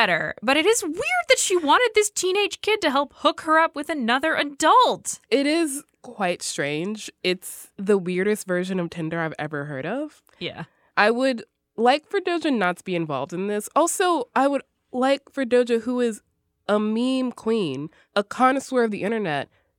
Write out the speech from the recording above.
better. But it is weird that she wanted this teenage kid to help hook her up with another adult. It is quite strange. It's the weirdest version of Tinder I've ever heard of. Yeah. I would like for Doja not to be involved in this. Also, I would like for Doja, who is a meme queen, a connoisseur of the internet,